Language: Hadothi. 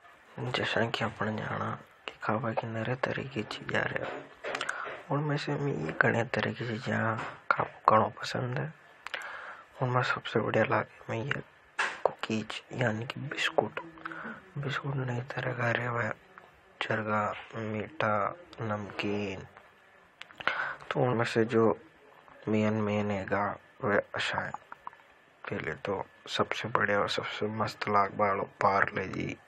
जैसा कि आपने जाना कि खाबा के नरे तरह की चीज़ा रहा है। और उन में से भी घने तरह की चीज़ा खाबो गणों पसंद है। और मैं सबसे बढ़िया लागे मैं यह कुकीच यानि की बिस्कूट। बिस्कुट कई तरह के रेवे चरखा मिटा। नमकीन तू उनमें से जो मेन मेन है गा वह अशान पहले तो सबसे बड़े और सबसे मस्त लाख बा आलो पार्लेजी।